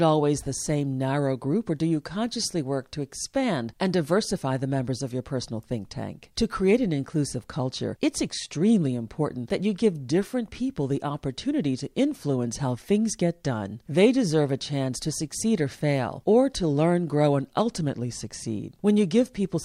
always the same narrow group, or do you consciously work to expand and diversify the members of your personal think tank? To create an inclusive culture, it's extremely important that you give different people the opportunity to influence how things get done. They deserve a chance to succeed or fail, or to learn, grow, and ultimately succeed. When you give people